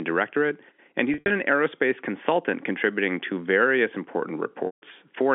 Directorate, and he's been an aerospace consultant contributing to various important reports for